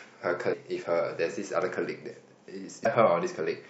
her colleague if her there's this other colleague that it's her or this colleague